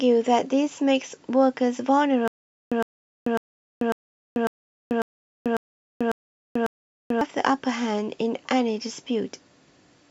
that this makes workers vulnerable have the upper hand in any dispute